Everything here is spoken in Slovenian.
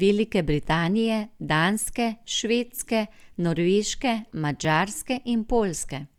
Velike Britanije, Danske, Švedske, Norveške, Madžarske in Poljske.